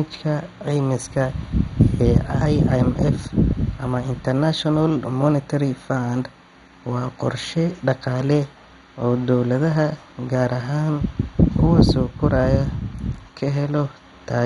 caymiska ee IMF ama International Monetary Fund waa qorshe dhaqaale oo dowladaha, gaar ahaan kuwa soo koraya, ka helo